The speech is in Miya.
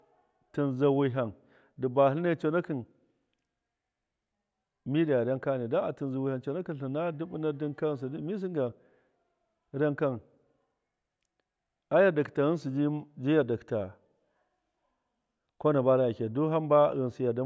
ndinkani musingan roon kan ai daddakt tu ghtnsi edii yadda ki tama koda wainaki duhamba ghtnsi yaddanmou